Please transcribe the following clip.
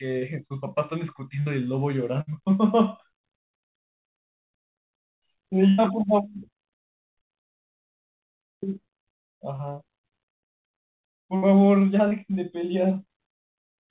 que sus papás están discutiendo y el lobo llorando. Y ya, por favor. Ajá. Por favor, ya dejen de pelear.